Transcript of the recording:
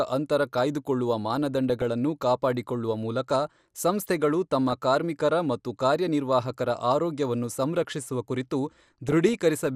ಅಂತರ ಕಾಯ್ದುಕೊಳ್ಳುವ ಮಾನದಂಡಗಳನ್ನು ಕಾಪಾಡಿಕೊಳ್ಳುವ ಮೂಲಕ ಸಂಸ್ಥೆಗಳು ತಮ್ಮ ಕಾರ್ಮಿಕರ ಮತ್ತು ಕಾರ್ಯನಿರ್ವಾಹಕರ ಆರೋಗ್ಯವನ್ನು ಸಂರಕ್ಷಿಸುವ ಕುರಿತು ದೃಢೀಕರಿಸಬೇಕು